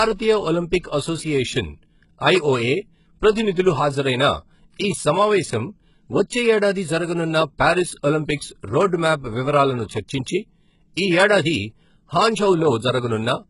భారతీయ Olympic association I O A ప్రతినిధులు హాజరైన ఈ సమావేశం వచ్చే ఏడాది జరుగనున్న పారిస్ ఒలింపిక్స్ రోడ్ మ్యాప్ వివరాలను చర్చించి, ఈ ఏడాది హాంఝౌలో జరుగనున్న